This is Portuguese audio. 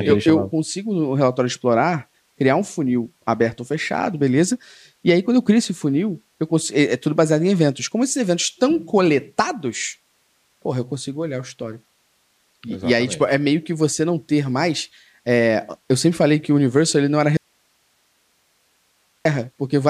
Eu, eu consigo, no relatório de explorar, criar um funil aberto ou fechado, beleza? E aí, quando eu crio esse funil, eu consigo, é, é tudo baseado em eventos. Como esses eventos estão coletados porra, eu consigo olhar o histórico. E, e aí, tipo, é meio que você não ter mais é, eu sempre falei que o universo ele não era terra, porque